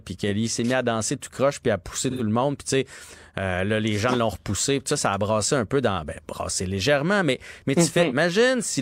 puis qu'il s'est mis à danser tout croche, puis à pousser le monde. Puis euh, là, les gens l'ont repoussé. Pis ça, ça a brassé un peu dans... Ben, brassé légèrement, mais, mais tu fais... Mhm. Imagine si